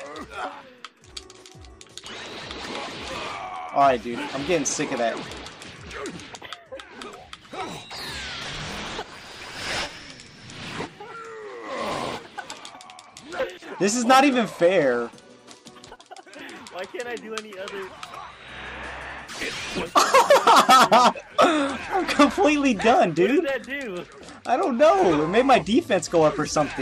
Alright, dude. I'm getting sick of that. This is not even fair. Why can't I do any other... I'm completely done, dude. What did that do? I don't know. It made my defense go up or something.